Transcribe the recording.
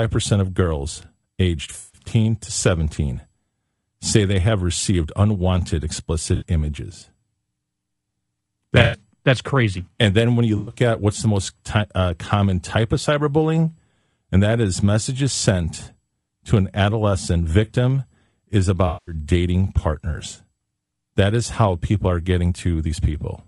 of girls aged 15 to 17 say they have received unwanted explicit images. That's that's crazy. And then when you at what's the most ty- uh, common type of cyberbullying, and that is messages sent to an adolescent victim is about dating partners. That is how people are getting to these people.